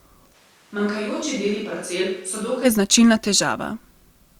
Manjkajoči deli parcel so dokaj značilna težava.